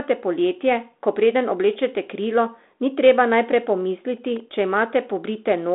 poletje, ko preden oblečete krilo, ni treba najprej pomisliti, če imate pobrite